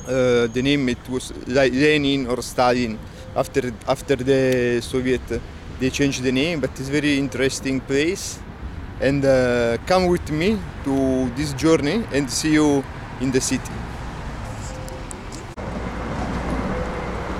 uh, the name it was like Lenin or Stalin. After after the Soviet, they changed the name, but it's very interesting place. And uh, come with me to this journey and see you in the city.